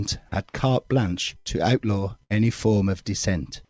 had "carte blanche" to outlaw any form of dissent.